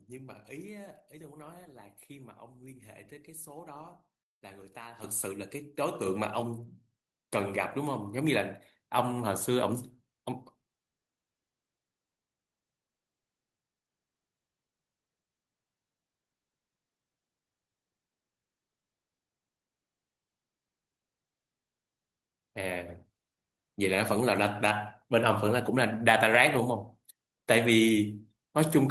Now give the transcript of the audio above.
nhưng mà ý á, ý tôi muốn nói á là khi mà ông liên hệ tới cái số đó là người ta thật sự là cái đối tượng mà ông cần gặp đúng không giống như là ông hồi xưa ông ông à, vậy là nó vẫn là đặt đặt bên ông vẫn là cũng là data rác đúng không tại vì nói chung